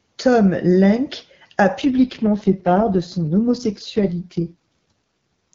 Tom Lenk a publiquement fait part de son homosexualité.